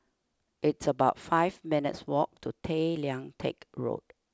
it's about five minutes' walk to Tay Lian Teck Road